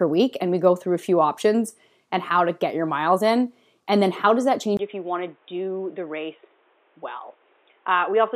week? And we go through a few options and how to get your miles in. And then how does that change if you want to do the race well? Uh, we also